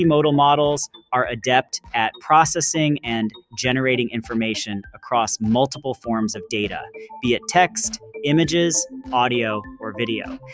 multimodal models are adept at processing and generating information across multiple forms of data be it text, images, audio, or video.